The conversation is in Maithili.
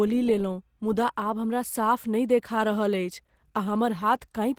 गोली लेलहुँ मुदा आब हमरा साफ नहि देखा रहल अछि आ हमर हाथ काँपि